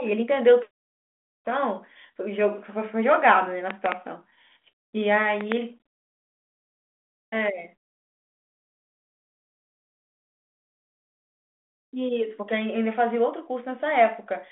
ele entendeu situação, foi, jo- foi foi jogado, né, na situação. E aí ele. É, isso, porque ai- ainda fazia outro curso nessa época.